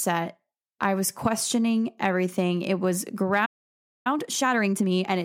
upset. I was questioning everything. It was ground shattering to me and